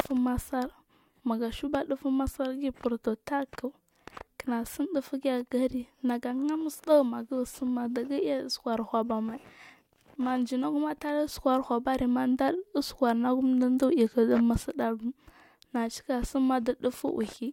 ɗufu masar massargi furtutak kinaga sim dufugin agari nagaluya musu ɗagu du i uskur uhubamai majinamu ter uskur uhubari andar uskur inaguma da uskuringum din duju ik du mustaghu, naga cika samma di dufu uhi